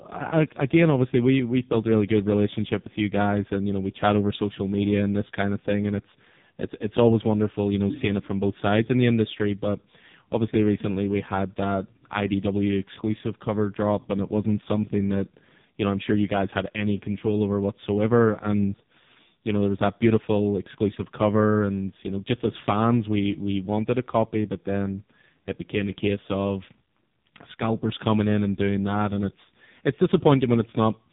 I, again, obviously, we we've built a really good relationship with you guys, and you know we chat over social media and this kind of thing, and it's it's it's always wonderful, you know, seeing it from both sides in the industry. But obviously, recently we had that IDW exclusive cover drop, and it wasn't something that you know I'm sure you guys had any control over whatsoever. And you know, there was that beautiful exclusive cover, and you know, just as fans, we we wanted a copy, but then it became a case of scalpers coming in and doing that, and it's it's disappointing when it's not.